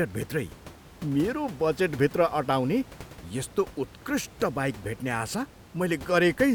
मिनेटभित्रै मेरो बजेटभित्र अटाउने यस्तो उत्कृष्ट बाइक भेट्ने आशा मैले गरेकै